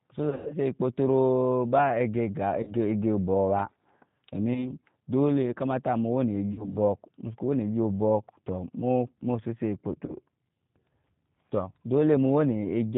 musu zɛ sɛsɛt kpɔtɔrɔɔ ba ɛgya ɛgwu obɔɔ ba domin dolɛuvamata mu wɛnɔɔ egwu obɔɔ tɔɔ mu sɛsɛt kpɔtɔrɔɔ tɔɔ dolɛ mu wɛ nɔɔ